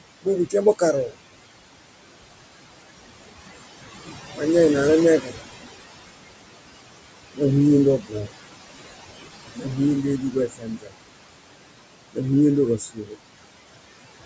buḃutiẽbokaroo, mañainialemeġẽ, náhuyendo buõ, náhuyendo éliḃo efenźeŋ, náhuyendo kásuoro,